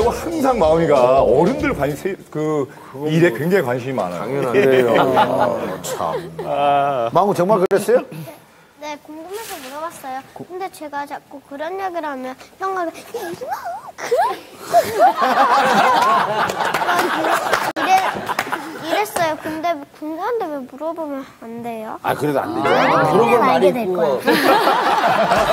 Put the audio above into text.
항상 마음이가 어른들 관심 그 일에 뭐 굉장히 관심이 많아요. 당연하네요. 예. 아, 참. 마음 정말 그랬어요? 네, 네 공... 해봤어요. 근데 제가 자꾸 그런 얘기를 하면 형아가 이마 그래? 이래, 이랬어요. 근데 궁금한데왜 물어보면 안 돼요? 아 그래도 안 되죠. 아, 그어볼 말이 거. 고